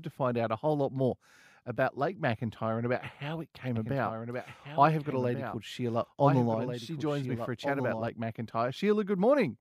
to find out a whole lot more about Lake McIntyre and about how it came about. I have got a lady called Sheila on the line. She joins me for a chat about Lake McIntyre. Sheila, good morning.